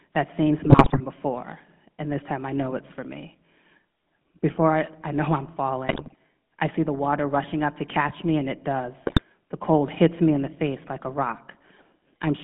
that same smile from before, and this time I know it's for me. Before I, I know I'm falling, I see the water rushing up to catch me, and it does. The cold hits me in the face like a rock. I'm